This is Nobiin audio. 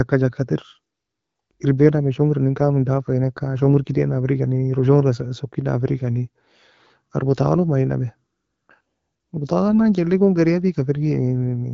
jaka jaka ter, erbaienami shongir eni kamin dafi enka, shongirka edainanga firgikani, eron shongirka soke sokinanga firgikan, ter botagalog maninami, botagnan jely gon geriafeka firgi en